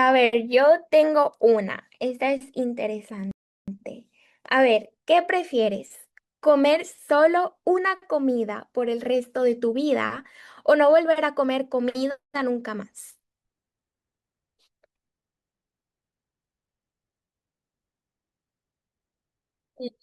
a ver, yo tengo una. Esta es interesante. A ver, ¿qué prefieres? ¿Comer solo una comida por el resto de tu vida o no volver a comer comida nunca más?